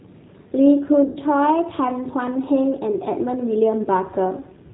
Llee Khoon Choy Tan Thuan Heng and Edmund William Barker